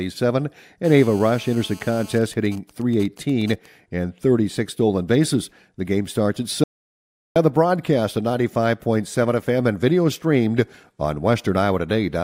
and Ava Rush enters the contest hitting 318 and 36 stolen bases. The game starts at 7. have the broadcast on 95.7 FM and video streamed on westerniowatoday.com.